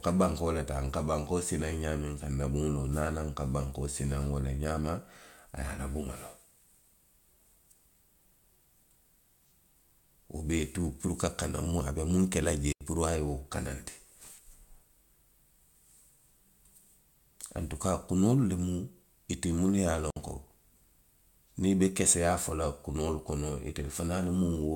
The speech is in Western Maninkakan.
ka bankoo le taa. Nka bankoo sinaŋ ňaamiŋ ka a nooni. naanaŋo a bankoo sinaŋ wo le ňaama, a ye a la buŋo loo. Wo bee tuu puru ka kana ňiŋ na a be muŋ ke la jee puru a ye wo kanandi. Antukaa kunoolu bi jee le minnu ye a loŋ ko niŋ i be keseyaa fo la kunoolu kono, itelu fanaalu mu.